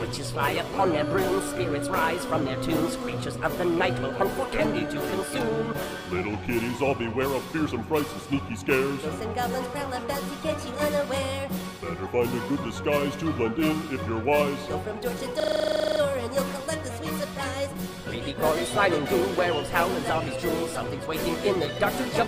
Witches fly upon their brooms, spirits rise from their tombs. Creatures of the night will hunt for candy to consume. Little kitties, all beware of fearsome frights and sneaky scares. Ghosts and goblins prowl about to catch you unaware. Better find a good disguise to blend in if you're wise. Go from door to door and you'll collect a sweet surprise. Creepy crawlies sliding doom, werewolves howling, zombies drool. Something's waiting in the dark to jump